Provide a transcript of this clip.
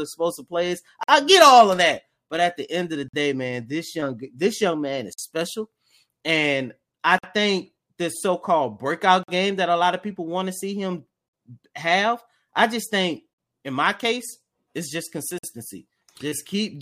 explosive plays. I get all of that. But at the end of the day, man, this young this young man is special. And I think this so-called breakout game that a lot of people want to see him have, I just think in my case, it's just consistency. Just keep